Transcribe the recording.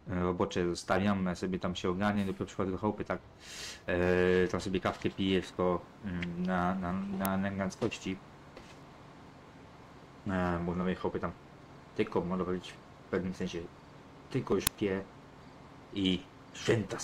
e, robocze zostawiam, e, sobie tam się ogarnię, dopiero przychodzę do chałupy, tak, e, tam sobie kawkę piję, wszystko mm, na, na, na eleganckości. E, bo nowej chałupy tam tylko, można powiedzieć, w pewnym sensie, tylko śpię i święta